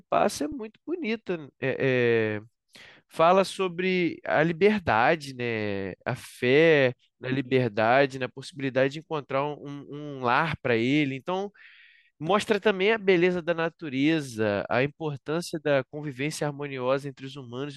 passa é muito bonita. É, é, fala sobre a liberdade, né? A fé na liberdade, na possibilidade de encontrar um, um um lar para ele. Então Mostra também a beleza da natureza, a importância da convivência harmoniosa entre os humanos